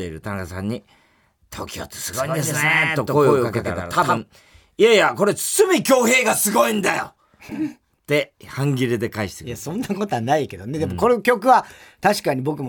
でいる田中さんに、東京ってすごいんですね、と声をかけたら多分、いやいや、これ、堤恭平がすごいんだよって半切れで返してくるいやそんなことはないけどね、でもこの曲は確かに僕も